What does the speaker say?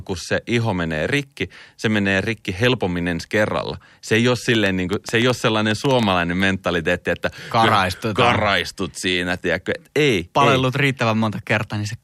kun se iho menee rikki, se menee rikki helpommin ensi kerralla. Se ei ole, silleen niin kuin, se ei ole sellainen suomalainen mentaliteetti, että karaistut, karaistut siinä, tiedätkö. ei. Palellut ei. riittävän monta kertaa, niin se